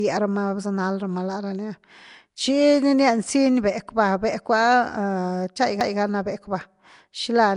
r>dierama’ va se nalraama la raany chi ni nia n>ziny beku’ va beku’a chay ga na beku’ va shilany